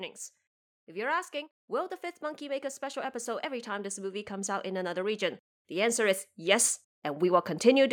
earnings. If you're asking, will the fifth monkey make a special episode every time this movie comes out in another region? The answer is yes, and we will continue